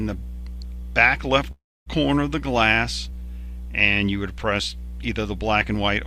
the back left corner of the glass and you would press either the black and white